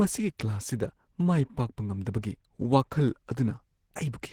ꯃꯁꯤꯒꯤ ꯀ꯭ꯂꯥꯁꯁꯤꯗ ꯃꯥꯏ ꯄꯥꯛꯄ ꯉꯝꯗꯕꯒꯤ ꯋꯥꯈꯜ ꯑꯗꯨꯅ ꯑꯩꯕꯨ